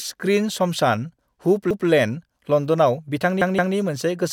green श्मशान, Hoop Lane, लन्दनाव बिथांनि मोनसे